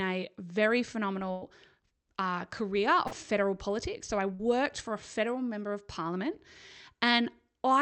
a very phenomenal uh, career of federal politics. So I worked for a federal member of parliament. And I